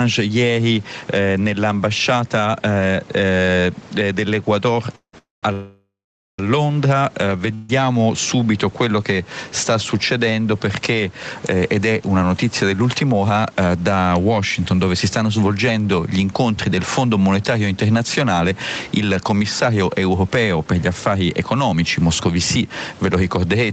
ieri eh, nell'ambasciata eh, eh, eh, dell'Ecuador a Londra. vediamo subito quello che sta succedendo perché, ed è una notizia dell'ultima ora, da Washington dove si stanno svolgendo gli incontri del Fondo Monetario Internazionale, il commissario europeo per gli affari attacchi economici, Moscovici, ve lo ricorderete,